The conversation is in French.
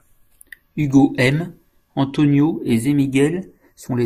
Hugo M, Antonio et Zé Miguel sont les